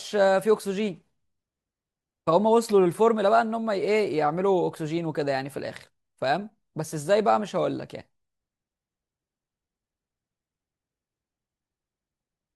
آه، فيه اكسجين فهم وصلوا للفورمولا بقى ان هم ايه يعملوا اكسجين وكده يعني في الاخر فاهم بس ازاي بقى مش هقول لك يعني